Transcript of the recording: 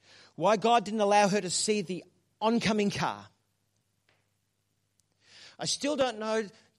why God didn't allow her to see the oncoming car. I still don't know